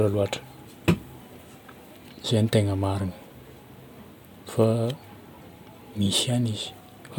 loatra. Zay no tegna marina. Fa misy ihany izy fa